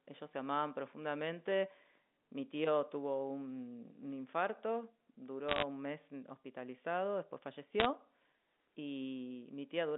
Ellos se amaban profundamente. Mi tío tuvo un, un infarto, duró un mes hospitalizado, después falleció. Y mi tía